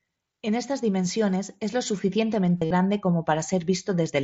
En estas dimensiones, es lo suficientemente grande como para ser visto desde el